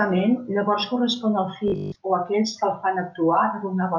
Certament, llavors correspon al fisc o a aquells que el fan actuar de donar